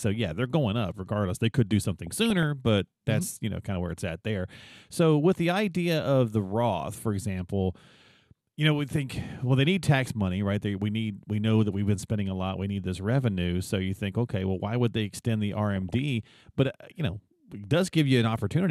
So yeah, they're going up regardless. They could do something sooner, but that's, mm-hmm. you know, kind of where it's at there. So with the idea of the Roth, for example, you know, we think, well, they need tax money, right? They, we need, we know that we've been spending a lot. We need this revenue. So you think, okay, well, why would they extend the RMD? But uh, you know, does give you an opportunity